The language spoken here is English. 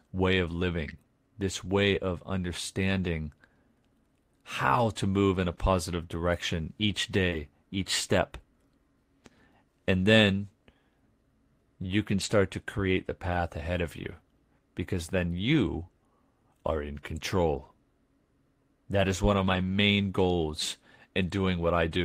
way of living this way of understanding how to move in a positive direction each day, each step. And then you can start to create the path ahead of you because then you are in control. That is one of my main goals in doing what I do